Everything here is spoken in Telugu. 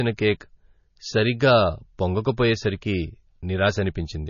కేక్ సరిగ్గా పొంగకపోయేసరికి నిరాశనిపించింది.